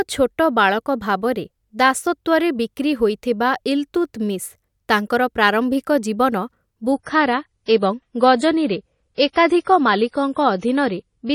ଛୋଟ ବାଳକ ଭାବରେ ଦାସତ୍ୱରେ ବିକ୍ରି ହୋଇଥିବା ଇଲତୁତ୍‌ମିଶ୍, ତାଙ୍କର ପ୍ରାରମ୍ଭିକ ଜୀବନ ବୁଖାରା ଏବଂ ଗଜନୀରେ ଏକାଧିକ ମାଲିକଙ୍କ ଅଧୀନରେ